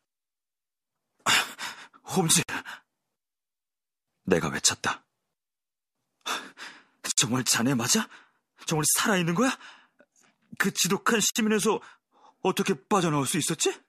아, 홈즈! 내가 외쳤다. 정말 자네 맞아? 정말 살아있는 거야? 그 지독한 시민에서 어떻게 빠져나올 수 있었지?